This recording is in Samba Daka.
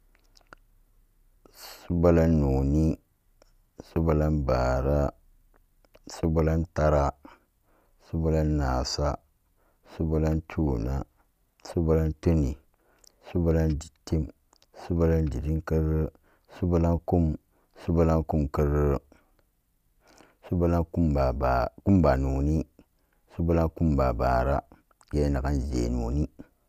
Subalang noni, subalang bara, subalang tara, subalang nasa, subalang tuna, subalang tunin, subalang dittim, subalang dittimkerere, subalang kum, subalang kumkerere, subalang kumba noni, subalang kumba bara, geen'nagen jee noni